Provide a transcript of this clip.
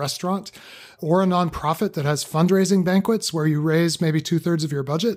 restaurant or a nonprofit that has fundraising banquets where you raise maybe two-thirds of your budget